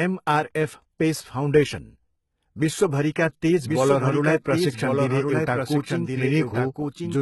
MRF pace foundation, विश्वभरिका तेज बलरहरूलाई प्रशिक्षण दिने एउटा कोचिङ क्लिनिक हो